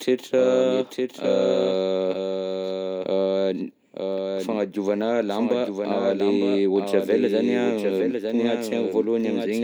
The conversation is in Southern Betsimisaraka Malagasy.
mieritreritra fagnadiovana lamba le eau de javel zany an no tonga anaty